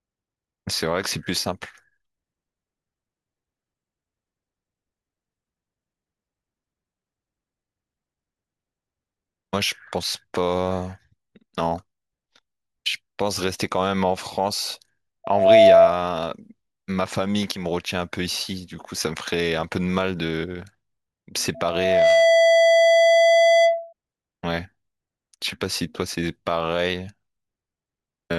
c'est vrai que c'est plus simple. Moi, je pense pas. Non, je pense rester quand même en France. En vrai, il y a ma famille qui me retient un peu ici, du coup, ça me ferait un peu de mal de me séparer. euh. Ouais, je sais pas si toi c'est pareil.